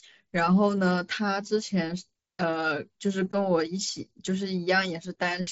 然后呢，她之前是呃就是跟我一起，就是一样也是单